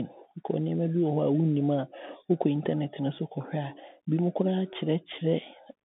because nneɛma bi wɔ hɔ a wonnim a, wokɔ internet no so kɔhwɛ a, binom koraa kyerɛ kyerɛ